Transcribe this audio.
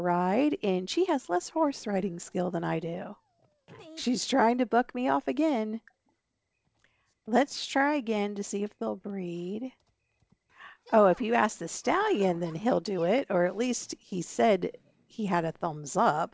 ride, and she has less horse riding skill than I do. She's trying to buck me off again. Let's try again to see if they'll breed. Oh, if you ask the stallion, then he'll do it, or at least he said he had a thumbs up,